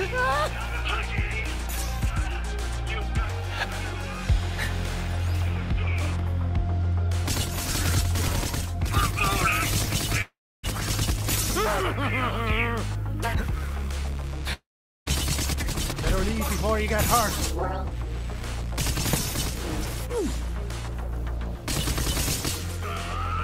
Better leave before you get hurt.